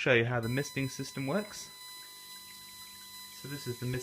show you how the misting system works. So this is the